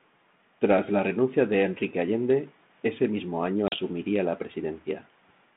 Tras la renuncia de Enrique Allende, ese mismo año asumiría la presidencia.